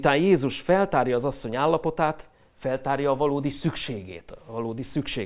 miután Jézus feltárja az asszony állapotát, feltárja a valódi szükségét, a valódi